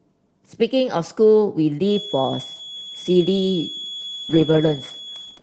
speaking of school we live force silly rivalries